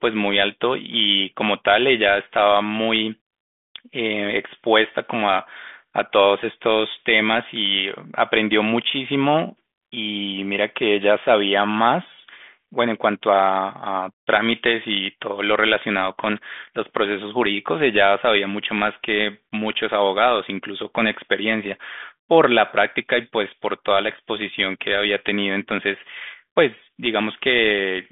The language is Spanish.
pues muy alto y como tal ella estaba muy eh, expuesta como a, a todos estos temas y aprendió muchísimo y mira que ella sabía más, bueno, en cuanto a, a trámites y todo lo relacionado con los procesos jurídicos, ella sabía mucho más que muchos abogados, incluso con experiencia, por la práctica y pues por toda la exposición que había tenido. Entonces, pues digamos que...